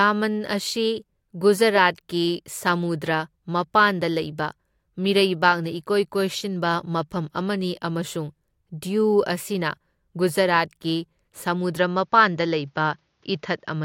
ꯗꯃꯟ ꯑꯁꯤ ꯒꯨꯖꯔꯥꯠꯀꯤ ꯁꯃꯨꯗ꯭ꯔ ꯃꯄꯥꯟꯗ ꯂꯩꯕ ꯃꯤꯔꯩꯕꯥꯛꯅ ꯏꯀꯣꯏ ꯀꯣꯏꯁꯤꯟꯕ ꯃꯐꯝ ꯑꯃꯅꯤ ꯑꯃꯁꯨꯡ ꯗ꯭ꯌꯨ ꯑꯁꯤꯅ ꯒꯨꯖꯔꯥꯠꯀꯤ ꯁꯃꯨꯗ꯭ꯔ ꯃꯄꯥꯟꯗ ꯂꯩꯕ ꯏꯊꯠ